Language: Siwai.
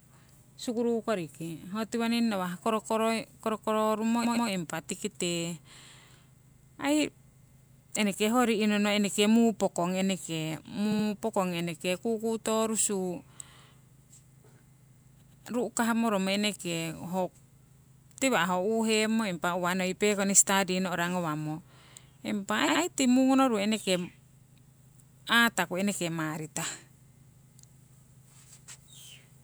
sukuru koriki ho tiwoning nawah korokoroi korokoro rumo impa tikite ai eneke ho ri'nono eneke muu pokong eneke muu pokong eneke kukutorusu, ru'kah moromo eneke ho tiwa' ho uuhemmo impa uwa noi pekoni stadi no'ra ngawamo. Impa ai tii mungonoru eneke aataku eneke maritah.